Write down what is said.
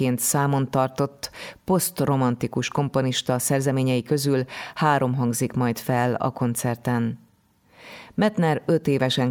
számon tartott, posztromantikus komponista szerzeményei közül három hangzik majd fel a koncerten. Metner öt évesen